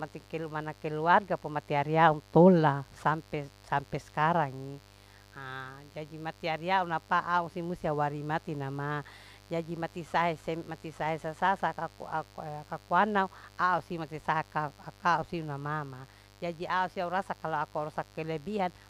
mati kelu mana keluarga po mati ariau ntola. ntola sampe sampe sekarang ni jadi mati ariau una pa au semusti wari mati na ma jadi mati sahe sem mati sahe sasa sa ako ako ako anao a aku asiu mati sakao au sina mama jadi au siu au rasa kalu aku au usaha kelebihan